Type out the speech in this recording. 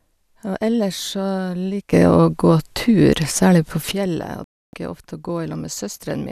Og ellers så liker jeg å gå tur, særlig på fjellet, og bruker jeg ofte å gå i lag med søstrene